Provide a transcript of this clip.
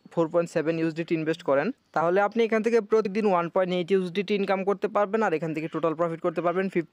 four point seven USDT invest করেন তাহলে আপনি এখান থেকে প্রতিদিন one point eight USDT income করতে পারবেন আর এখান থেকে টোটাল প্রফিট করতে পারবেন ফিফটি